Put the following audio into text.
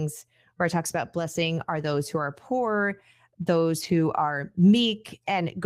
where it talks about blessing are those who are poor, those who are meek, and